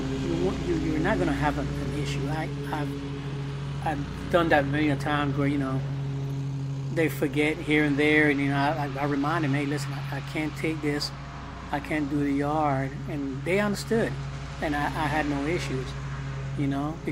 you, you you're not gonna have a, an issue. I I've I've done that many a times where you know they forget here and there, and you know I, I remind them, hey, listen, I, I, can't take this, I can't do the yard, and they understood, and I, I had no issues, you know,